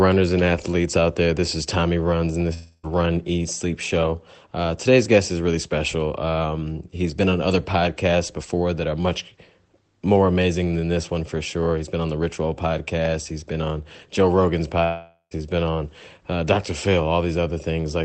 runners and athletes out there? This is Tommy Runs, and this Run, Eat, Sleep show. Uh, today's guest is really special. Um, he's been on other podcasts before that are much more amazing than this one for sure. He's been on the Rich Roll podcast. He's been on Joe Rogan's He's been on uh, Dr. Phil, all these other things like